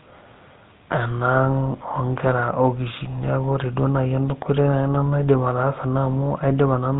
enaang oonkera okishin neeku ore duo enkoitoi naaji naidim ataasa naa amu aidipa naa